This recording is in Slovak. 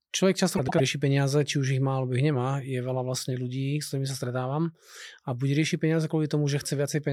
Človek častokrát rieši peniaze, či už ich má alebo ich nemá. Je veľa vlastne ľudí, s ktorými sa stretávam a buď rieši peniaze kvôli tomu, že chce viacej